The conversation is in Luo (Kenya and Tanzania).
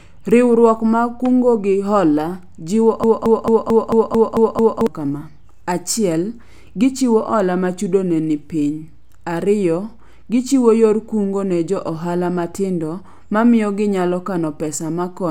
Riwruok mag kungo' gi hola, jiwo kama, achiel gichiwo hola ma chudoneni piny, ariyo gichiwo yor kungo' ne johala matindo, mamiyogi ginyalo kano pesa makonyo